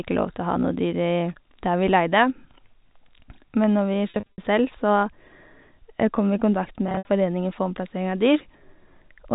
ikke lov til å ha noe dyr i der vi leide Men når vi kjøpte selv, så kom vi i kontakt med Foreningen for omplassering av dyr,